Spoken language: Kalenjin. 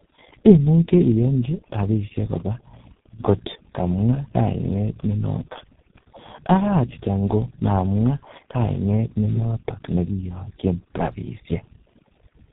imuche iyonchi rabisiek kobaa kot kamwaa kainet nenoton ak achicha ngo mamwaa kainet nenoton nekiyokyin rabisiek.